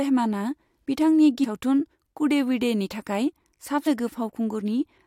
रहमाना बिथांनि सावथुन 'कूडेविडे'नि थाखाय साबसिन लोगो फावखुंगुरनि